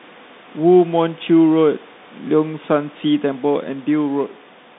Woo Mon Chew Road Leong San See Temple and Deal Road